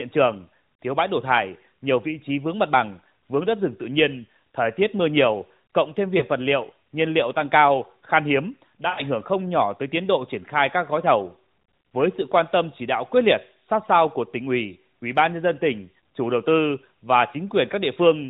hiện trường, thiếu bãi đổ thải, nhiều vị trí vướng mặt bằng, vướng đất rừng tự nhiên, thời tiết mưa nhiều, cộng thêm việc vật liệu, nhiên liệu tăng cao, khan hiếm đã hưởng không nhỏ tới tiến độ triển khai các gói thầu với sự quan tâm chỉ đạo quyết liệt, sát sao của tỉnh ủy, ủy ban nhân dân tỉnh, chủ đầu tư và chính quyền các địa phương,